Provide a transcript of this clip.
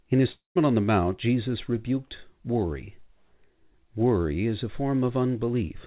In his on the Mount, Jesus rebuked worry. Worry is a form of unbelief,